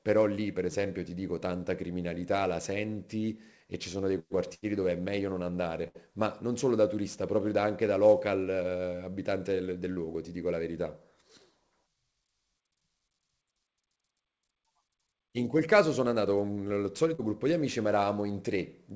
però lì per esempio ti dico tanta criminalità, la senti e ci sono dei quartieri dove è meglio non andare ma non solo da turista, proprio da- anche da local eh, abitante del, del luogo, ti dico la verità. In quel caso sono andato con lo solito gruppo di amici, ma eravamo in 3, di